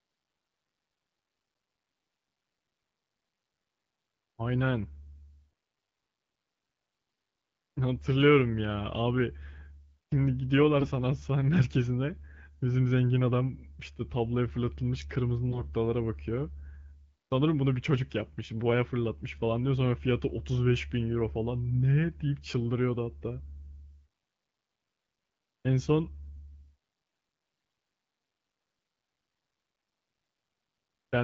Aynen. Hatırlıyorum ya abi Şimdi gidiyorlar sanat sahne merkezine. Bizim zengin adam işte tabloya fırlatılmış kırmızı noktalara bakıyor. Sanırım bunu bir çocuk yapmış. Boya fırlatmış falan diyor. Sonra fiyatı 35 bin euro falan. Ne deyip çıldırıyordu hatta. En son